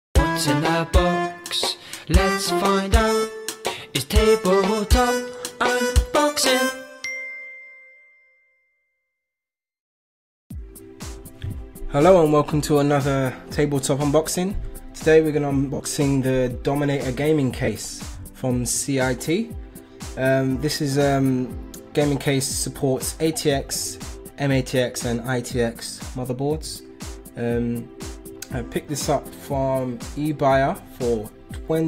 What's in that box? Let's find out. It's tabletop unboxing. Hello and welcome to another tabletop unboxing. Today we're going to unboxing the Dominator gaming case from CIT. Um, this is um, gaming case supports ATX, MATX and ITX motherboards. Um, I picked this up from eBuyer for